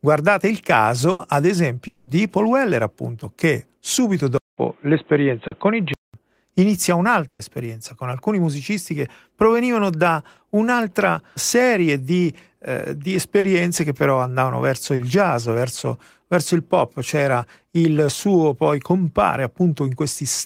Guardate il caso, ad esempio, di Paul Weller, appunto, che subito dopo l'esperienza con i Jam inizia un'altra esperienza con alcuni musicisti che provenivano da un'altra serie di, eh, di esperienze che però andavano verso il jazz, verso, verso, il pop. C'era il suo poi compare appunto in questi